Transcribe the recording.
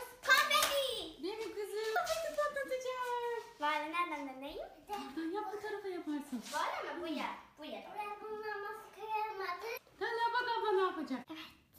kahve Değil mi kızım? Kahveti patlatacağız. Var ne ne Oradan yap bu tarafa yaparsın. Var mı bu ya Bu ya Ben bununla nasıl kıyamadı? Talha bak abla ne yapacak? Evet.